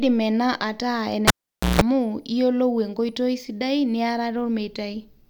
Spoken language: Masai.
keidim ena ataa amu iyoolou enkoitoi sidai niarare olmeitai